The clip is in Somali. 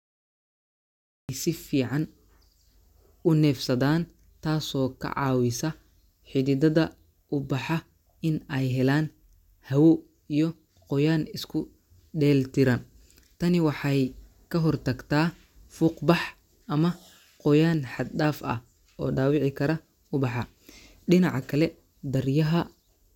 si fican u nefsadaan taas oo kacawiso xididada ubaxa in aay helaan hawo iyo qoyaan isku deeli Tiran, tani waxeey ka hor tagta fuuq bax ama qoyaan xad daaf ah oo daawici kara ubaxa, dinaca kale deeryaha